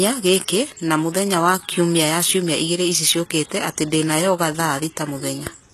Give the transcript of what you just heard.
gĩkĩ na mĩthenya ya kiumia ya ciumia igĩrĩ ici ciũkĩte atĩ ndĩna yoga thaa thita mũthenya